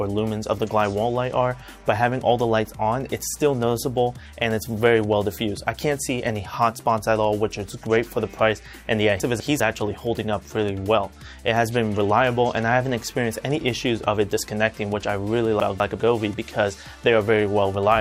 lumens of the Glide wall light are, but having all the lights on, it's still noticeable and it's very well diffused. I can't see any hot spots at all, which is great for the price and the adhesive is actually holding up pretty well. It has been reliable and I haven't experienced any issues of it disconnecting, which I really like about Govee because they are very well reliable.